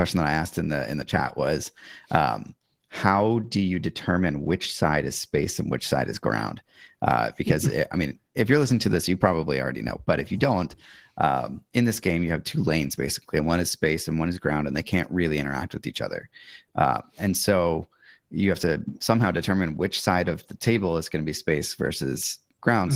question that I asked in the in the chat, was um, how do you determine which side is space and which side is ground? Uh, because it, I mean, if you're listening to this, you probably already know, but if you don't, um, in this game, you have two lanes basically, and one is space and one is ground, and they can't really interact with each other. Uh, and so you have to somehow determine which side of the table is going to be space versus ground, mm-hmm.